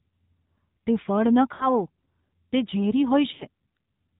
તે ફળ ન તે ઝેરી હોય